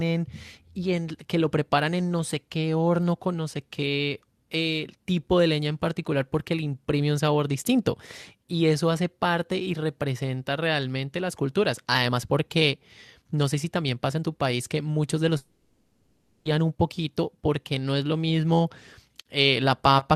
y en, que lo preparan en no sé qué horno con no sé qué eh, tipo de leña en particular porque le imprime un sabor distinto y eso hace parte y representa realmente las culturas. Además, porque no sé si también pasa en tu país que muchos de los un poquito porque no es lo mismo eh, la papa